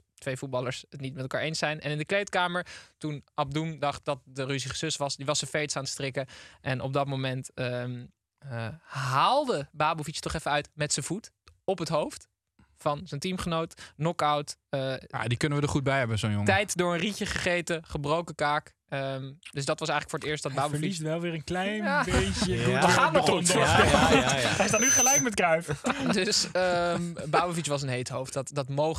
twee voetballers het niet met elkaar eens zijn. En in de kleedkamer, toen Abdoen dacht dat de ruzie zus was, die was zijn veets aan het strikken. En op dat moment um, haalde Babovic toch even uit met zijn voet op het hoofd van zijn teamgenoot. Knockout. Uh, die kunnen we er goed bij hebben, zo'n jongen. Tijd door een rietje gegeten, gebroken kaak. Ehm, dus dat was eigenlijk voor het eerst dat Hij verliest wel weer een klein ja. beetje. Ja. we gaat nog goed. Hij staat nu gelijk met Kruif. dus um, was een heet hoofd. Dat, dat, mogen,